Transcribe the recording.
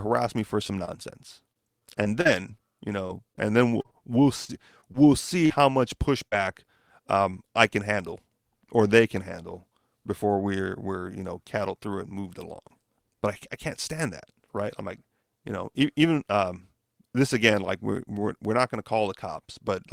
harass me for some nonsense. And then, you know, and then we'll, we'll see we'll see how much pushback um, I can handle or they can handle before we're we're you know cattle through it and moved along. But I, I can't stand that, right? I'm like, you know, even um, this again, like we're we're, we're not going to call the cops, but